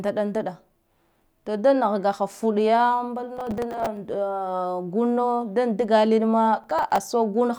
ndaɗa ndaɗa to da nah gaha fud ya mblna dana guno da dgala in makabo gun